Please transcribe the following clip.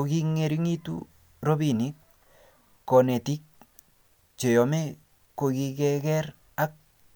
kingongeringutu robinik, konetiik cheyome kogigigeer ak